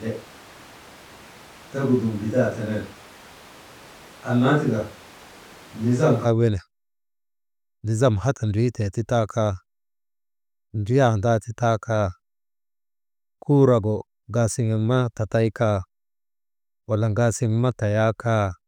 tegu dum gida tenen, annaa tika nizam kaa wene, nizam hata ndritee ti taa kaa, ndriyandaati taa kaa kuuragu ŋaasiŋen ma tatay kaa wala ŋaasiŋ ma tayaa kaa.